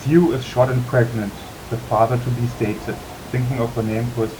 "Sue is short and pregnant", the father-to-be stated, thinking of a name for his